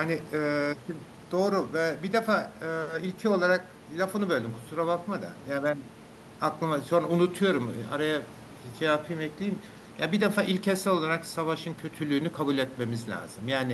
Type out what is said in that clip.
Yani e, şimdi doğru ve bir defa e, ilki olarak lafını böldüm kusura bakma da. Ya ben aklıma sonra unutuyorum. Araya şey yapayım ekleyeyim. Ya bir defa ilkesel olarak savaşın kötülüğünü kabul etmemiz lazım. Yani